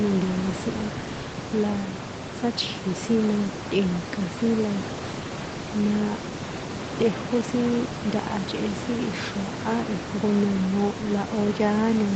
nontee̱ sin a, la sátji̱ sin na tꞌe̱nka sin la, na tꞌejó sin ntaha chꞌe sin ixra̱ á ijnko ña̱o la o̱ yaá